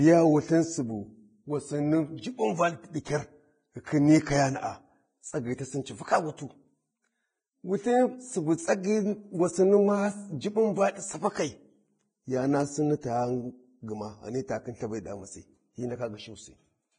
biya wulthin subu wassini jubbu valthi di kyar ghukhin ni kayana’a tsaghi tasin ci faka yani wutu wulthin subu tsaghi wassina may jubbun valthi sapakai yana sinni but agma Ghani ta khin lthavi di khimasi, hyi ndaka ghishusi.